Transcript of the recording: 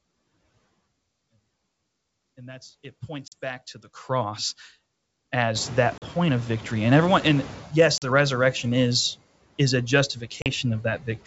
it was a victory, and and that's it points back to the cross as that point of victory and everyone and yes the resurrection is is a justification of that victory